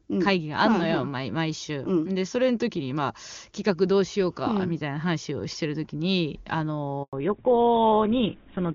会議があんのよ、うん、毎毎週、うん、でそれの時に、まあ、企画どうしようかみたいな話をしてる時に、うん、あの横にその